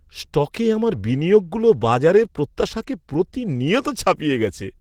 স্টকে আমার বিনিয়োগগুলো বাজারের প্রত্যাশাকে প্রতিনিয়ত ছাপিয়ে গেছে।